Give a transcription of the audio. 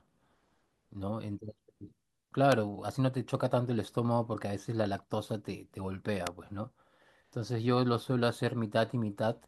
¿no? Entonces, claro, así no te choca tanto el estómago porque a veces la lactosa te, te golpea, pues, ¿no? Entonces yo lo suelo hacer mitad y mitad.